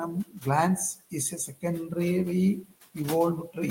venom glands is a secondarily evolved trait.